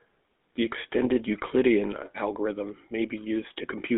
The extended Euclidean algorithm may be used to compute